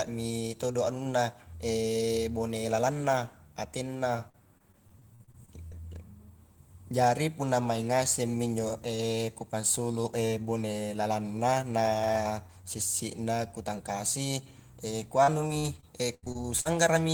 pelami todo anunna bone lalangna, atenna, jari punna mang ngasemmi injo kupansulu bone lalangna na sissi na kutangkasi kuanumi kusanggarami